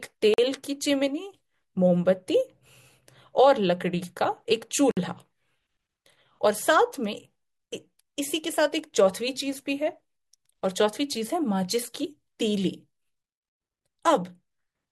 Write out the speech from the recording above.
तेल की चिमनी मोमबत्ती और लकड़ी का एक चूल्हा और साथ में इ- इसी के साथ एक चौथी चीज भी है और चौथी चीज है माचिस की तीली अब